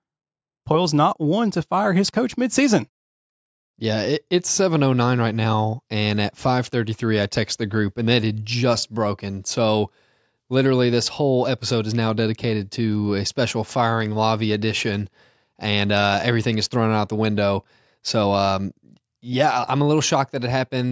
Poile's not one to fire his coach midseason. Yeah, it, it's 7:09 right now, and at 5:33 I text the group, and that had just broken. So, literally, this whole episode is now dedicated to a special firing Lavi edition and uh, everything is thrown out the window. So, um, yeah, I'm a little shocked that it happened